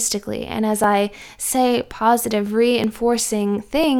optimistically and as I say positive, reinforcing